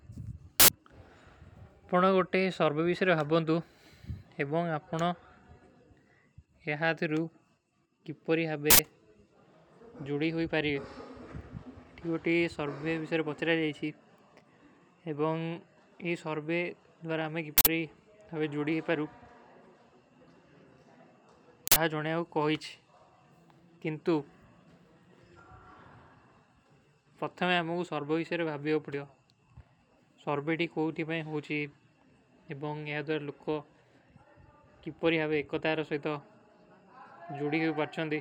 ଆପକା ଏକ ସ୍ଵାର୍ବେ ଵିଶର ଭାବନ ଥୂ, ଏବାଁ ଆପକା ଯହାଂ ତରୂ କିପୋରୀ ହାବେ ଜୁଡୀ ହୋଈ ପାରିଯ। ଏକ ଏକ ସ୍ଵାର୍ବେ ଵିଶର ଭାବନ ଥୂ, ଏବାଁ ଯହାଂ ତରୂ କିପୋରୀ ହାବେ ଜୁଡୀ ହୋଈ ପାରିଯ। ତହାଁ ଜୋନେ ଆପକା କୋଈ ହୈ। କିନ୍ଟୂ, ପତ୍ଥମେ ଆପକା ସ୍ଵାର୍ବେ ଵିଶର ଭାବନ ଥୂ, ସ୍ଵାର୍ବେ ତୀ କୋଈ ଥୀ ଭାଈ ହୋଚୀ। ଏବାଁ ଯହାଂ ତର ଲୁଖୋ କିପୋରୀ ହାବେ ଏକ ତର ସୋଈତା ଜୁଡୀ କୀ ପାରିଯ।